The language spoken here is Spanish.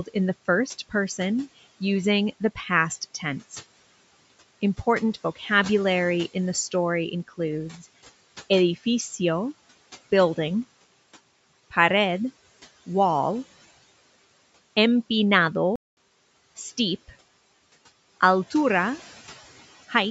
in the first person using the past tense. Important vocabulary in the story includes edificio, building, pared, wall, empinado, steep, altura,